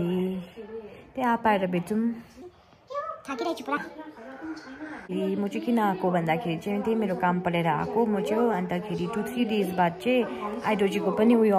त्यही आएर भेटौँ थाकिरहेको छु पुरा ए म चाहिँ किन आएको भन्दाखेरि चाहिँ त्यही मेरो काम परेर आएको म चाहिँ अन्तखेरि टु थ्री डेज बाद चाहिँ आइडोजीको पनि उयो